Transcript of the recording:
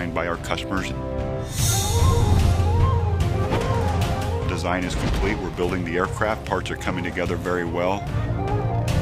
by our customers. design is complete. We're building the aircraft. Parts are coming together very well.